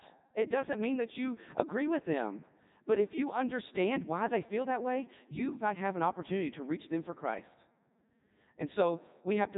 It doesn't mean that you agree with them, but if you understand why they feel that way, you might have an opportunity to reach them for Christ. And so we have to